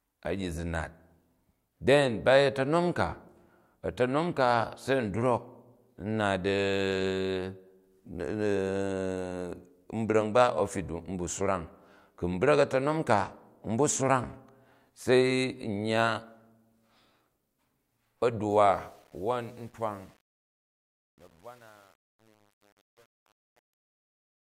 A ryi zi nat than ba a̱ta̱nom, ka, a̱ta̱nom ka, se n drok nat n brak h ba ofit u̱ drok nat n brak h ba ofit u̱ n bu swrang. Ku̱ n brak a̱ta̱nom ka, n bu swang, se n yya a̱dwe, wwon n twang nabvwa na n ni yya ni, rot a̱n pfong a nyya.